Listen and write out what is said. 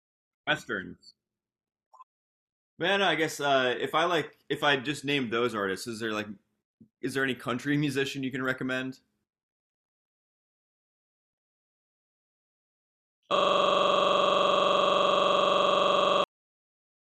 Westerns. Man, I guess uh, if I like, if I just named those artists, is there like Is there any country musician you can recommend? Oh